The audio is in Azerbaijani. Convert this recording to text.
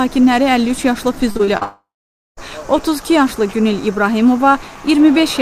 sakinləri 53 yaşlı Füzuli 32 yaşlı Günel İbrahimova, 25